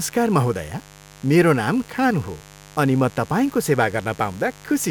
नमस्कार महोदया, मेरो नाम खान हो अनि म तपाईँको सेवा गर्न पाउँदा खुसी